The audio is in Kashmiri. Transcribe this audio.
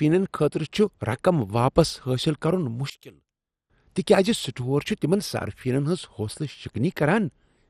خٲطرٕ چھ رقم واپس حأصل کرن مشکل تکیاز سٹور چھ تمن صٲرفینن ہنٛز حوصلہ شکنی کران